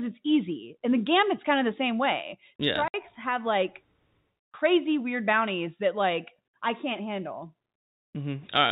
it's easy. And the gambit's kind of the same way. Yeah. Strikes have like crazy weird bounties that like I can't handle. Mm-hmm. All right.